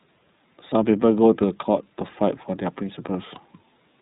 some people go to court to fight for their principles